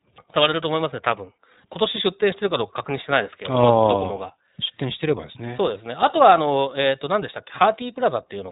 触れると思いますね、多分。今年出店してるかどうか確認してないですけど、ドコモが。出店してればですね。そうですね。あとは、あの、えっ、ー、と、何でしたっけハーティープラザっていうの